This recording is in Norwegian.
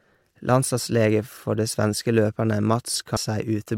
Landslagslege for de svenske løperne, Mats seg ute